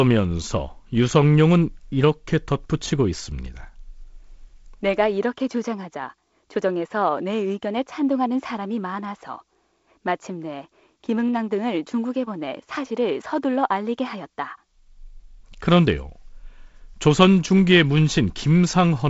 그러면서 유성룡은 이렇게 덧붙이고 있습니다. 내가 이렇게 주장하자 조정에서 내 의견에 찬동하는 사람이 많아서 마침내 김응랑 등을 중국에 보내 사실을 서둘러 알리게 하였다. 그런데요. 조선 중기의 문신 김상헌은